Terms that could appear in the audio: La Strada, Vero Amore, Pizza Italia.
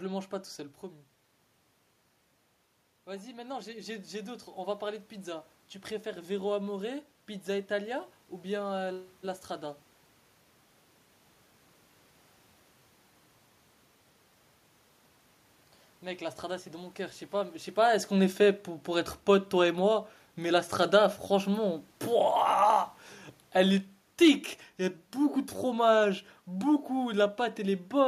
le mange pas tout seul, promis. Vas-y, maintenant, j'ai, j'ai, j'ai d'autres. On va parler de pizza. Tu préfères Vero Amore, Pizza Italia ou bien euh, La Strada? Mec, La Strada, c'est dans mon cœur. Je sais pas, je sais pas, est-ce qu'on est fait pour, pour être potes, toi et moi? Mais La Strada, franchement, pouah, elle est tic. Il y a beaucoup de fromage, beaucoup, la pâte, elle est bonne.